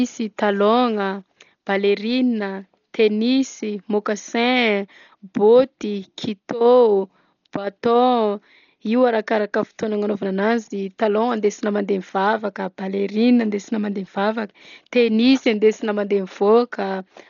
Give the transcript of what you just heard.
misy talongna, ballerina, tenisy, mocassien, bôty, kitô, bateau, io arakaraka fotoana agnanaovana anazy, talon andesina mandeha mivavaka, ballerine andesina mandeha mivavaka, tenisy andesina mandeha mivoaka,